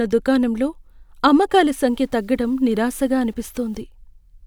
దుకాణంలో అమ్మకాల సంఖ్య తగ్గడం నిరాశగా అనిపిస్తోంది.